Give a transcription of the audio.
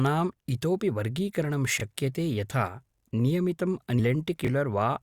इतोऽपि वर्गीकरणं शक्यते यथा नियमितम् लेण्टिक्युलर् वा